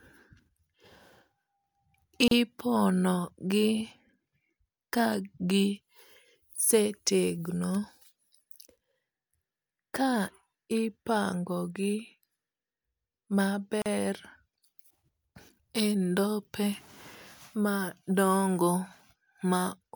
ipono gi gisetegno ka ipango gi maber e ndope madongo ma